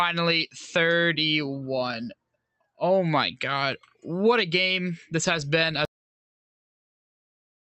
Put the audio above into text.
finally, 31. Oh my god. What a game this has been. I was